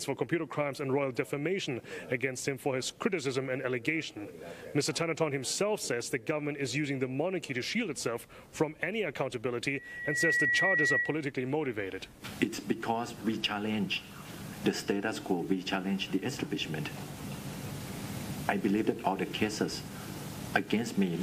for computer crimes and royal defamation against him for his criticism and allegation. Mr. Thanathorn himself says the government is using the monarchy to shield itself from any accountability and says the charges are politically motivated. It's because we challenge the status quo, we challenge the establishment. I believe that all the cases against me,